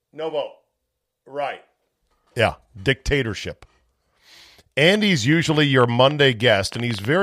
No vote. Right. Yeah. Dictatorship. Andy's usually your Monday guest, and he's very